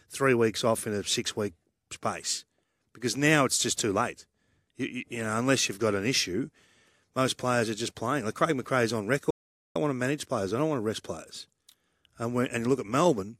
three weeks off in a six week space because now it's just too late. You, you, you, know, unless you've got an issue, most players are just playing. Like Craig McRae is on record don't want to manage players, I don't want to rest players. And, when, and you look at Melbourne,